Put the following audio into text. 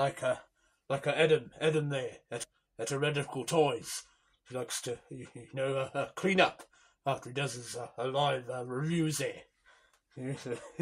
like uh, like uh, Adam Adam there at at a Radical Toys. He likes to you, you know uh, uh, clean up after he does his uh, live uh, reviews there. oh,